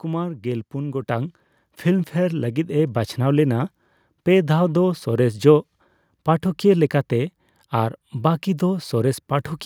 ᱠᱩᱢᱟᱨ ᱜᱮᱞᱯᱩᱱ ᱜᱚᱴᱟᱝ ᱯᱷᱤᱞᱢᱯᱷᱮᱭᱟᱨ ᱞᱟᱹᱜᱤᱫᱼᱮ ᱵᱟᱪᱷᱱᱟᱣ ᱞᱮᱱᱟ, ᱯᱮ ᱫᱷᱟᱣ ᱫᱚ ᱥᱚᱨᱮᱥ ᱡᱚᱜᱽ ᱯᱟᱴᱷᱚᱠᱤᱭᱟᱹ ᱞᱮᱠᱟᱛᱮ ᱟᱨ ᱵᱟᱹᱠᱤ ᱫᱚ ᱥᱚᱨᱮᱥ ᱯᱟᱴᱷᱚᱠᱤᱭᱟᱹ